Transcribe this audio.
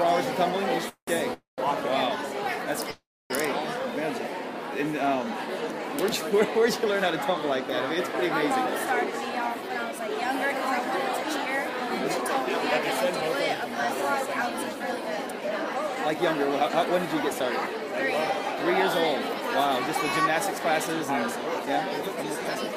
hours of tumbling each day. Wow, that's great, man. And um, where'd you, where, would you learn how to tumble like that? I mean, it's pretty amazing. My mom started me off when I was like younger because I wanted to cheer, and then she told me I couldn't do it unless I was really good. Like younger, how, how, when did you get started? Three. Three years old. Wow, just the gymnastics classes and yeah. Well,